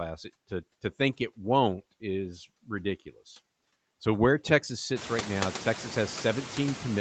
class. It, to, to think it won't is ridiculous. So, where Texas sits right now, Texas has 17